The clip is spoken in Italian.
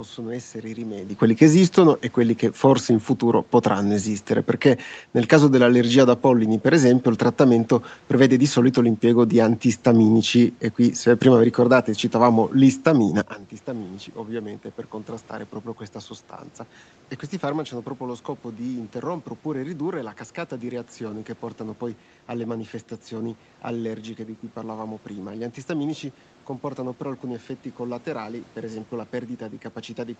possono essere i rimedi, quelli che esistono e quelli che forse in futuro potranno esistere, perché nel caso dell'allergia da pollini, per esempio, il trattamento prevede di solito l'impiego di antistaminici e qui se prima vi ricordate citavamo l'istamina, antistaminici ovviamente per contrastare proprio questa sostanza. E questi farmaci hanno proprio lo scopo di interrompere oppure ridurre la cascata di reazioni che portano poi alle manifestazioni allergiche di cui parlavamo prima. Gli antistaminici comportano però alcuni effetti collaterali, per esempio la perdita di capacità di